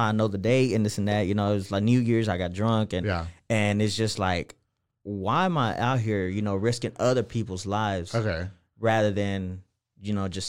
I know the date and this and that. You know, it was like New Year's. I got drunk and yeah. and it's just like, why am I out here? You know, risking other people's lives. Okay. Rather than you know just